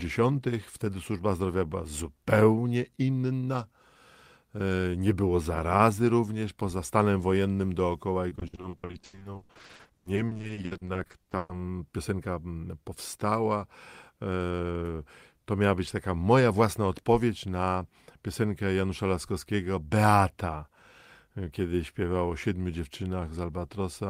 80. Wtedy służba zdrowia była zupełnie inna E, nie było zarazy również poza stanem wojennym dookoła i godziną policyjną. Niemniej jednak tam piosenka powstała. E, to miała być taka moja własna odpowiedź na piosenkę Janusza Laskowskiego Beata. E, kiedy śpiewało o siedmiu dziewczynach z Albatrosa,